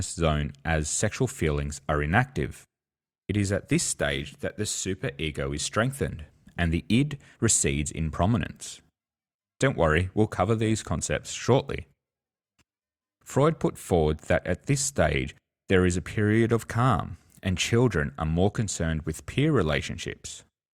zone as sexual feelings are inactive. It is at this stage that the superego is strengthened and the id recedes in prominence. Don't worry, we'll cover these concepts shortly. Freud put forward that at this stage there is a period of calm and children are more concerned with peer relationships.